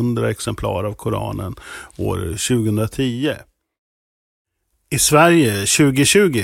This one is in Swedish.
exemplar av Koranen år 2010. I Sverige 2020